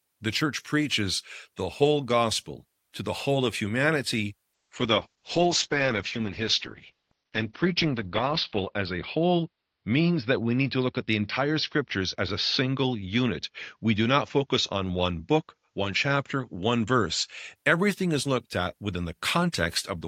The church preaches the whole gospel to the whole of humanity for the whole span of human history. And preaching the gospel as a whole means that we need to look at the entire scriptures as a single unit. We do not focus on one book one chapter, one verse. Everything is looked at within the context of the